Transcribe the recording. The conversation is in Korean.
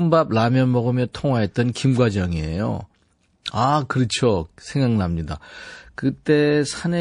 혼밥 라면 먹으며 통화했던 김과장이에요. 아, 그렇죠. 생각납니다. 그때 산에